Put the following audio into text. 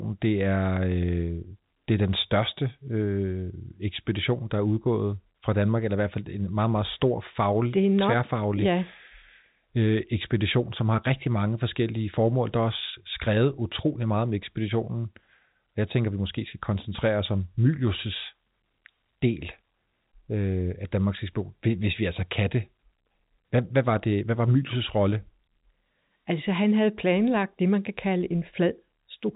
Det er øh, det er den største øh, ekspedition, der er udgået fra Danmark, eller i hvert fald en meget, meget stor faglig, det er nok, tværfaglig ja. øh, ekspedition, som har rigtig mange forskellige formål. Der er også skrevet utrolig meget om ekspeditionen, jeg tænker, at vi måske skal koncentrere os om Mylius' del øh, af Danmarks ekspedition, hvis vi altså kan det. Hvad, hvad var, det, hvad var Mylius' rolle? Altså han havde planlagt det, man kan kalde en flad